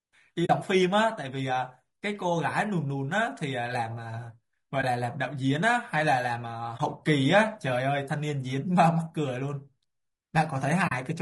đi đóng phim á tại vì à, cái cô gái lùn lùn á thì à, làm à, gọi là làm đạo diễn á hay là làm à, hậu kỳ á trời ơi thanh niên diễn mà mắc cười luôn bạn có thấy hài cái